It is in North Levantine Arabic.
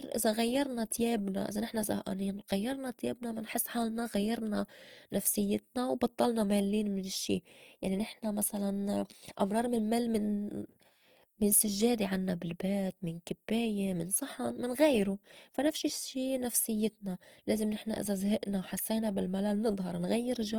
إذا غيّرنا تيابنا إذا نحن زهئانين غيّرنا تيابنا منحس حالنا غيّرنا نفسيّتنا وبطّلنا مالّين من الشّي يعني نحن مسلاً أمرار منمل من- من سجّادة عنّا بالبيت من كبّاية، من صحن، منغيرو فا نفشسي نفسيّتنا لازم نحن إذا زهئنا وحسّينا بالملل نضهر نغيّر جو